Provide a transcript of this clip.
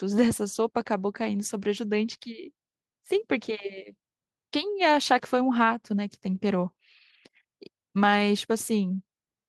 dessa sopa acabou caindo sobre o ajudante que. Sim, porque quem ia achar que foi um rato, né, que temperou? Mas, tipo assim,